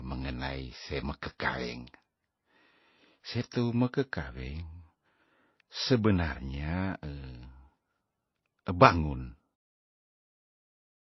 mengenai seme kekaweng setu meke kaweng sebenarnya ebangun ewangun